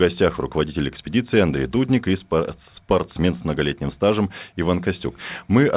гостях руководитель экспедиции Андрей Дудник и спор- спортсмен с многолетним стажем Иван Костюк. Мы